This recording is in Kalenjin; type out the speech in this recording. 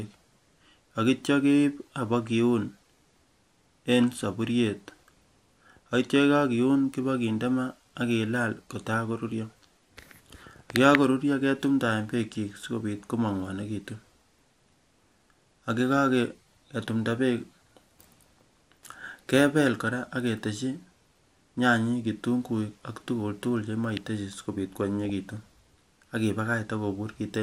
akitio keib ibokiun en saburiet akitio yekokiun kipokinde ma akilal kotakorurio yekokorurio ketumndaen beekyi sikopit komangwonekitu ak yekaketumnda beek kebel kora aketeshi nyanyik, kitunguik ak tukuk tugul chemoiteshi sikopit kwonyinyekitu akipakach itokobur kiten